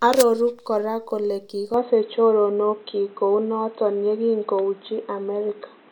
Aroru kora kole kikose choronok kyik kounoton yekingouchi America